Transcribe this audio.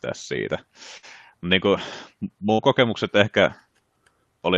siitä. Niin kuin, mun kokemukset ehkä oli